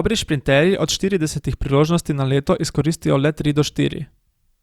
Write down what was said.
Dobri šprinterji od štiridesetih priložnosti na leto izkoristijo le tri do štiri.